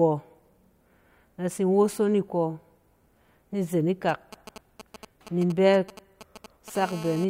kɔ. na tsin woso ni kɔ, ni zeng ikak ni in bɛ sak